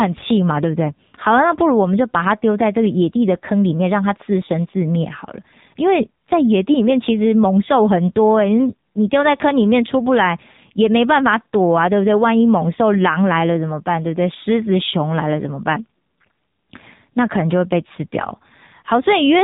很气嘛，对不对？好那不如我们就把他丢在这个野地的坑里面，让他自生自灭好了。因为在野地里面其实猛兽很多，哎，你丢在坑里面出不来，也没办法躲啊，对不对？万一猛兽狼来了怎么办？对不对？狮子熊来了怎么办？”那可能就会被吃掉。好，所以约